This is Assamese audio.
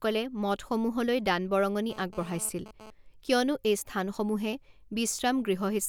মঠসমূহলৈ দান বৰঙণি আগবঢ়াইছিল কিয়নো এই স্থানসমূহে বিশ্ৰাম গৃহ